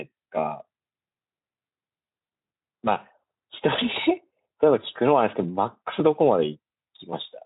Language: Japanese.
いですか。まあ、一人で、例えば聞くのはあれですけど、マックスどこまで行きました